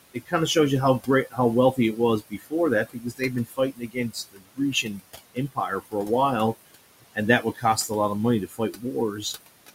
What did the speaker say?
it kind of shows you how great how wealthy it was before that because they've been fighting against the Grecian empire for a while and that would cost a lot of money to fight wars